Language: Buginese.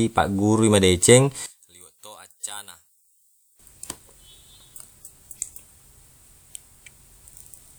ipaggurui madeceng liweq to accana